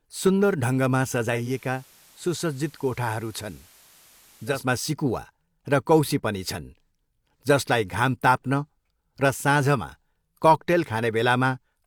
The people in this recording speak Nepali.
सुन्दर ढङ्गमा सजाइएका सुसज्जित कोठाहरू छन्, जसमा सिकुवा र कौसी पनि छन्, जसलाई घाम ताप्न र साँझमा ककटेल खानेबेलामा